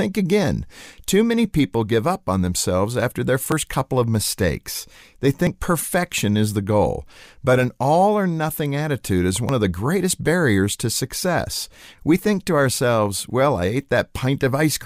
again. Too many people give up on themselves after their first couple of mistakes. They think perfection is the goal, but an all or nothing attitude is one of the greatest barriers to success. We think to ourselves, well, I ate that pint of ice